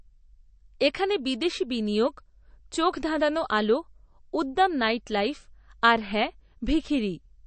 এখানে বিদেশি বিনিয়োগ, চোখধাঁধানো আলো, উদ্দাম নাইটলাইফ, আর হ্যাঁ, ভিখিরি